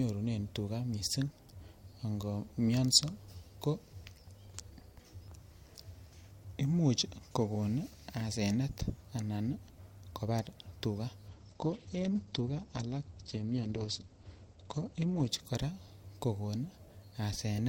negenyorunen tugaa miisik akamun komyoso ko imin kokon asenet anan kobar tugaa ko en tugaa alak chemiondos ko imuch koraa kokon asenet